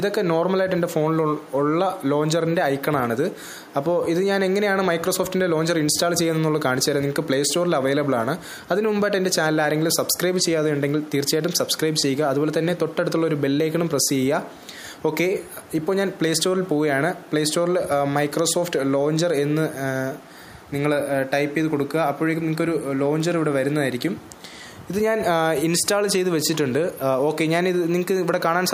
ഇതൊക്കെ നോർമലായിട്ട് എൻ്റെ ഫോണിൽ ഉള്ള ലോഞ്ചറിൻ്റെ ഐക്കണാണിത് അപ്പോൾ ഇത് ഞാൻ എങ്ങനെയാണ് മൈക്രോസോഫ്റ്റിൻ്റെ ലോഞ്ചർ ഇൻസ്റ്റാൾ ചെയ്യുന്നതെന്നുള്ളത് കാണിച്ചു തരാം നിങ്ങൾക്ക് പ്ലേ സ്റ്റോറിൽ അവൈലബിൾ ആണ് അതിന് മുമ്പായിട്ട് എൻ്റെ ചാനൽ ആരെങ്കിലും സബ്സ്ക്രൈബ് ചെയ്യാതെ ഉണ്ടെങ്കിൽ തീർച്ചയായിട്ടും സബ്സ്ക്രൈബ് ചെയ്യുക അതുപോലെ തന്നെ തൊട്ടടുത്തുള്ള ഒരു ബെല്ലേക്കണം പ്രസ് ചെയ്യുക ഓക്കെ ഇപ്പോൾ ഞാൻ പ്ലേ സ്റ്റോറിൽ പോവുകയാണ് പ്ലേ സ്റ്റോറിൽ മൈക്രോസോഫ്റ്റ് ലോഞ്ചർ എന്ന് നിങ്ങൾ ടൈപ്പ് ചെയ്ത് കൊടുക്കുക അപ്പോഴേക്കും നിങ്ങൾക്കൊരു ലോഞ്ചർ ഇവിടെ വരുന്നതായിരിക്കും ഇത് ഞാൻ ഇൻസ്റ്റാൾ ചെയ്ത് വെച്ചിട്ടുണ്ട് ഓക്കെ ഞാനിത് നിങ്ങൾക്ക് ഇവിടെ കാണാൻ